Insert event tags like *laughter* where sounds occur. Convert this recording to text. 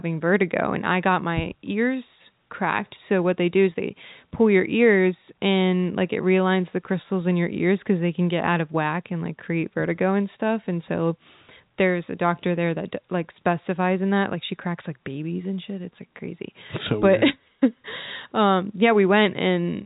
having vertigo and I got my ears cracked. So what they do is they pull your ears and like it realigns the crystals in your ears because they can get out of whack and like create vertigo and stuff. And so there's a doctor there that like specifies in that. Like she cracks like babies and shit. It's like crazy. So but *laughs* um, yeah, we went and.